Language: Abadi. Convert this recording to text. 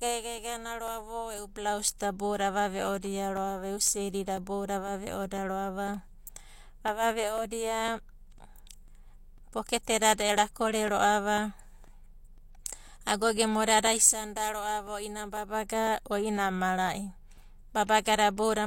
egaegana ro'ava o e'u blaos da boudadai ava ve'oda ro'ava, e'u siedida boudadai ava ve'oda ro'ava. Vava ve'odia, poketadada ero akore ro'ava, ago gemo dada aisanida ro'ava o i'ina babaga, o i'ina mara'i. Babagada boudadai